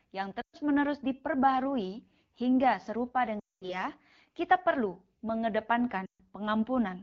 yang terus-menerus diperbarui hingga serupa dengan Dia, kita perlu mengedepankan pengampunan,